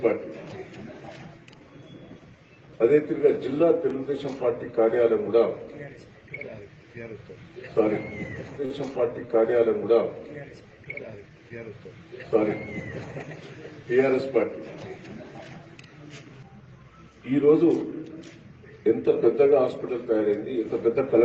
party అదే తిరిగా జిల్లా తెలుగుదేశం పార్టీ కార్యాలయం కూడా సారీ తెలుగుదేశం పార్టీ కార్యాలయం కూడా సారీ టీఆర్ఎస్ పార్టీ ఈరోజు ఎంత పెద్దగా హాస్పిటల్ తయారైంది ఎంత పెద్ద